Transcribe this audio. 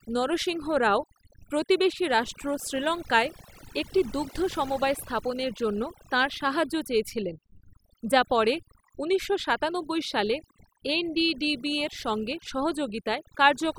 নরসিংহ রাও প্রতিবেশী রাষ্ট্র শ্রীলঙ্কায় একটি দুগ্ধ সমবায় স্থাপনের জন্য তাঁর সাহায্য চেয়েছিলেন, যা পরে ঊনিশশো সাতানব্বই সালে এনডিডিবির সঙ্গে সহযোগিতায় কার্যকর